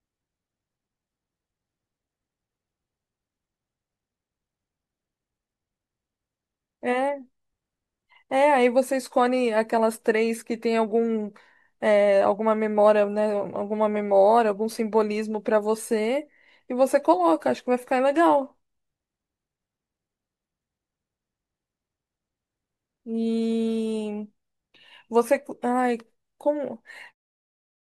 É, é, aí você escolhe aquelas três que tem algum, é, alguma memória, né, alguma memória, algum simbolismo pra você, e você coloca, acho que vai ficar legal. E Você, ai, como você chegou